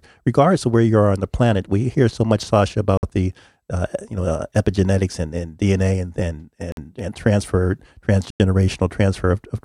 regardless of where you are on the planet. We hear so much, Sasha, about the uh, you know uh, epigenetics and, and DNA and and and, and transfer transgenerational transfer of, of